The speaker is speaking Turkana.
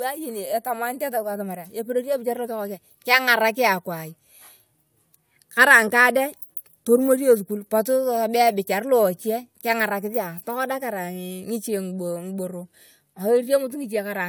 ayeni etamanit etau kang atamar epedori ebiachar lo kikokiai kengarak ayong kwai kerai ngikang de torumosi esukul potu yasi ebiachar toriamut ngiche